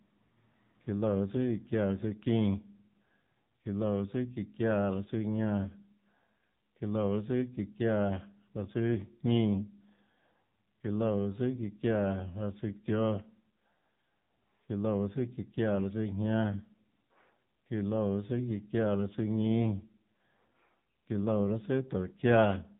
iã loúã raâ tsùà çiã çiáã raâ tsùâ çínã, iã loúã raâ tsùà çiã çiáã raâ tsùâ ñánã, iã loúã raâ tsùà çiã çiáã raâ tsùâ jñínã, iã loúã raâ tsùà çiã çiáã raâ tsùâ çióâ, iã loúã raâ tsùà çiã çiáã raâ tsùâ jñánâ, iã loúã raâ tsùà çiã çiáã raâ tsùâ ñínâ, iã loúã raâ tsùà tóhå çiáã.